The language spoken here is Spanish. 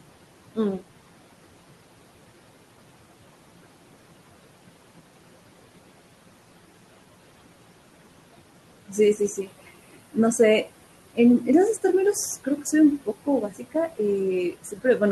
Mm, sí, sí, sí. No sé, en, en esos términos creo que soy un poco básica. eh, siempre, bueno,